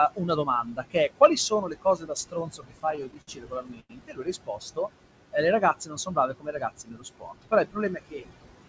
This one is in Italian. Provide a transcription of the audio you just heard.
uh, una domanda che è quali sono le cose da stronzo che fai o dici regolarmente? Lui ha risposto eh, le ragazze non sono brave come i ragazzi nello sport. Però il problema è che